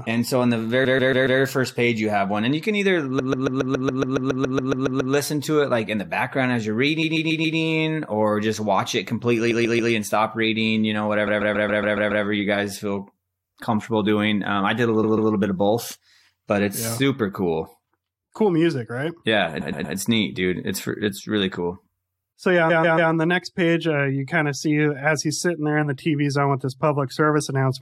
And so on the very first page you have one and you can either listen to it like in the background as you're reading or just watch it completely and stop reading, you know, whatever you guys feel comfortable doing. Um, I did a little bit of both, but it's yeah. super cool. Cool music, right? Yeah, it's neat, dude. It's it's really cool. So yeah, on the next page, uh, you kind of see as he's sitting there and the TV's on with this public service announcement.